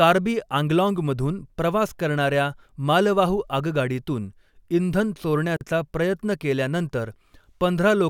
कार्बी आंग्लॉन्गमधून प्रवास करणाऱ्या मालवाहू आगगाडीतून इंधन चोरण्याचा प्रयत्न केल्यानंतर, पंधरा